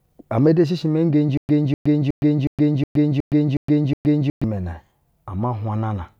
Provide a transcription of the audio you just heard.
ama de shɛ shɛ maa nhenji itimɛ nɛ ama nhwa nan a-